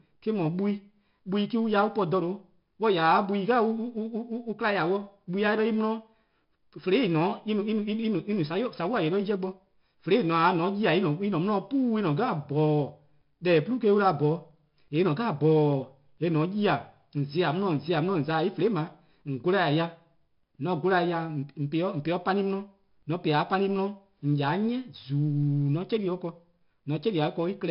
Me-: 'dhu buo'+-' buo'+ me-: an ya 'de an po :dha :due', on 'ya 'de buo'+ 'jeh on kla-dih-dih, de en 'di :vuli: :en :ne-a 'de en no sobo'-deh: 'do en 'jeh bo. :vuli: en :ne-a 'de en ne :mor :on 'ye-ih en :ne 'di-dih 'puu, en :ne :poror:, deh :eh 'plu-a eh-: an 'da-dih :boror:, :yee' en :ne :boror: deh 'jeh, :mor :on 'ye-ih :on :za-ih 'di-dih :on :za-ih 'di-dih, :on :za 'de en :vuli :dao' on gola-ih dih :mor :on gola-ih dih :on po-ih 'de 'pani 'di, :mor :on po-ih 'de 'pani 'di, :on :ya 'de 'ni :zuu: :on 'cheh-dih-eh 'de en ken, :mor :on 'chen-dih 'o en ken en